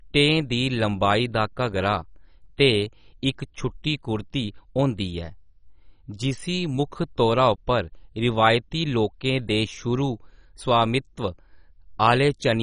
गिट्टें दी लंबाई दा घग्गरा ते इक छुट्टी कुर्ती होंदी ऐ, जिस्सी मुक्ख तौर उप्पर रिवायती लोकें दे शुरू स्वामित्व आह्‌ले